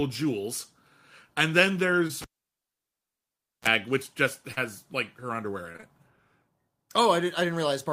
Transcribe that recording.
jewels. And then there's bag, which just has like her underwear in it. Oh, I didn't, I didn't realize Barbra